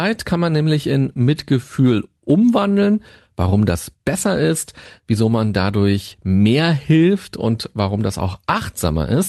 kann man nämlich in Mitgefühl umwandeln, warum das besser ist, wieso man dadurch mehr hilft und warum das auch achtsamer ist,